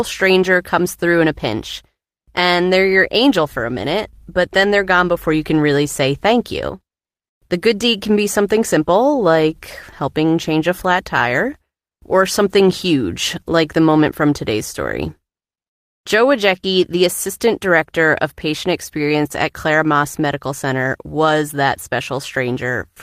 stranger comes through in a pinch, and they're your angel for a minute, but then they're gone before you can really say thank you. The good deed can be something simple, like helping change a flat tire, or something huge, like the moment from today's story. Joe Wajecki, the assistant director of patient experience at Clara Maass Medical Center, was that special stranger